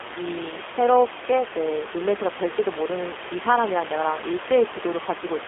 이 새롭게 내 룸메이트가 될지도 모르는 이 사람이랑 내가랑 일대일 구도를 가지고